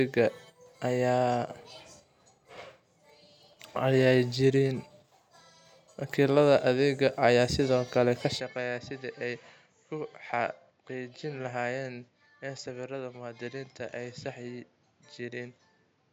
adeegga ayaa sidoo kale ka shaqeeya sidii ay ugu xaqiijin lahaayeen in sawirada muwaadiniinta aysan jirin